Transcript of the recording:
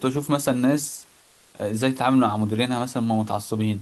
بشوف مثلا ناس آه، ازاي يتعاملوا مع مديرينها مثلا ما متعصبين